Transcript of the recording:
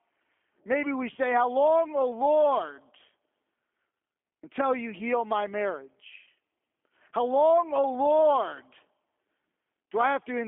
Maybe we say, How long, O Lord, until you heal my marriage? How long, O Lord, do I have to